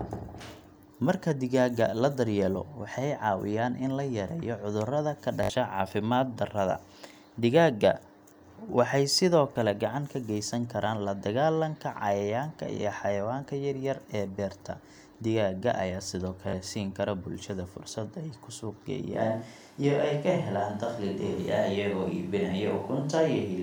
Marka digaagga la daryeelo, waxay caawiyaan in la yareeyo cudurrada ka dhasha caafimaad-darrada. Digaagga waxay sidoo kale gacan ka geysan karaan la dagaallanka cayayaanka iyo xayawaanka yaryar ee beerta. Digaagga ayaa sidoo kale siin kara bulshada fursad ay ku suuqgeeyaan iyo ka helaan dakhli dheeri ah iyagoo iibinaya ukunta iyo